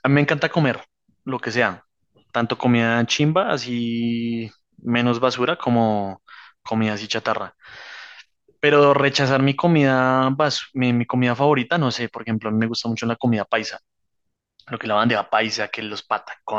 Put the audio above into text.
a mí me encanta comer lo que sea, tanto comida chimba, así menos basura, como comida así chatarra. Pero rechazar mi comida, bas- mi, mi comida favorita, no sé, por ejemplo, a mí me gusta mucho la comida paisa, lo que es la bandeja paisa, que los patacones,